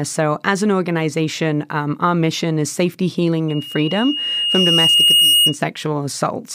So, as an organization, um, our mission is safety, healing, and freedom from domestic abuse and sexual assault.